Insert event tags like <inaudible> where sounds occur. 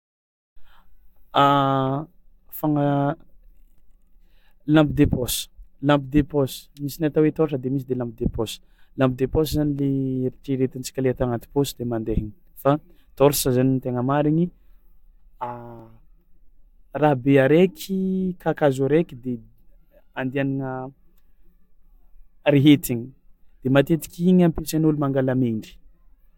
<hesitation> Fagna- lampe de poche lampe de poche misy ny atao hoe torche de misy de lampe de poche, lampe de poche zany le eritreretintsika le atao agnaty paosy de mandeha igny fa torche zany tegna marigny <hesitation> rahabe araiky kakazo araiky de andianagna arehetigny de matetiky igny ampiasain'ôlo mangala mendry.